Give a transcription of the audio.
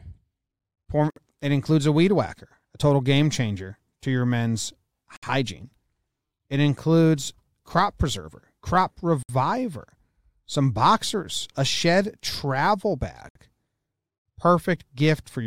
It includes a weed whacker, a total game changer to your men's hygiene. It includes crop preserver, crop reviver, some boxers, a shed travel bag. Perfect gift for